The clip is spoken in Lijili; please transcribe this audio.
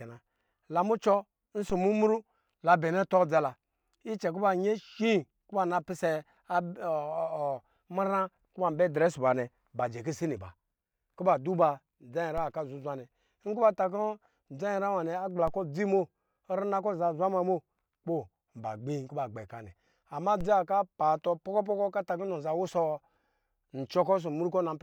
kɛ na la mucɔ ɔsɔ mumu la bɛnɛ atɔ adzala icɛn kɔ ba nyɛ shi kɔ ba na pisɛ munyra kɔ banbɛ drɛ ɔsɔ ba nɛ ba jɛ kisni ba kɔ ba duba dza nyen ra wa kɔ adu zuzwa nɛ nkɔ ba ta kɔ dzanyi nyra wani agbla kɔ dzimo agbla kɔ azazwa ma mo kpo ba gbi kɔ ba gbɛ ka nɛ ama da nwa kɔ apa atɔ pɔkɔ pɔkɔ kɔ ata kɔ inɔnza wɔsɔ ncɔ kɔ ɔsɔ mru kɔ na ipɛrɛ